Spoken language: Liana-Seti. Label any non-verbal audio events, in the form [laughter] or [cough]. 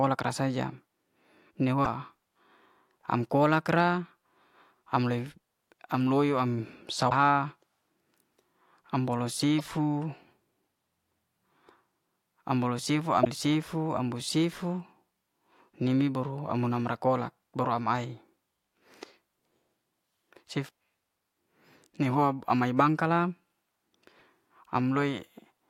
kolak ra saja ni huwa am kolak ra [hesitation] am loyo am sawa'ha am bo'loh sifu, am bo'loh sifu, am el sifu, am ambo sifu, mi'mi baru ambo'ra kolak baru am ae, cef ne hua ame ma bangka la am loi